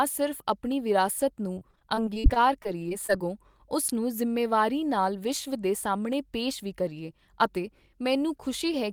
ਸਿਰਫ਼ ਆਪਣੀ ਵਿਰਾਸਤ ਨੂੰ ਅੰਗੀਕਾਰ ਕਰੀਏ, ਸਗੋਂ ਉਸ ਨੂੰ ਜ਼ਿੰਮੇਵਾਰੀ ਨਾਲ ਵਿਸ਼ਵ ਦੇ ਸਾਹਮਣੇ ਪੇਸ਼ ਵੀ ਕਰੀਏ ਅਤੇ ਮੈਨੂੰ ਖੁਸ਼ੀ ਹੈ